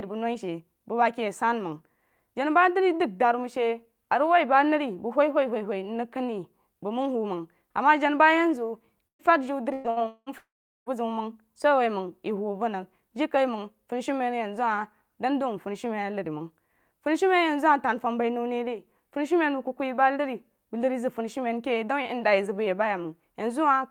bu nui shi bu ba ke sunməng jana ba neri dəg daru məng she a rig wah bəg wuh wuh wuh nrig kan re bəg məng huw məng ama jana ba yenzu ye fad jīu drizəun məng nəg buzəun məng so a wah yí huh venrig jirikaiməng funisumen ayen zu hahi dən daw funisumen a nnr məng funisumen a yen zu hahi lan fəm mai nou rig re funisumen ke dew yen da aye zəg bai ye ba ye məng yen zu hahi